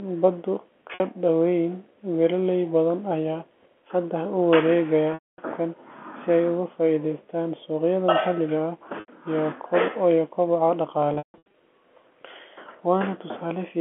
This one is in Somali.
oo hadda si firfircoon uga